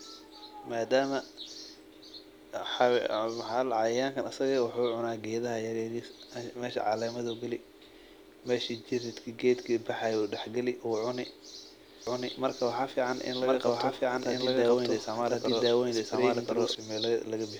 Madaama wax ladaha cayawanka isaga wuxu cuna geedha yaryariska mesha caalemadhu galii mesha jiridka geedka baxayu daxgalii oo cunii marka waxa ficaan in laga qaabto hadii dawoyiin laaisticmalo karoo spray inti lagu sameyo laga